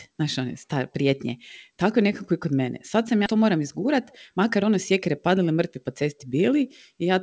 Znaš, prijetnje. Tako je nekako i kod mene. Sad sam ja to moram izgurat, makar ono sjekere padale mrtvi po cesti bili i ja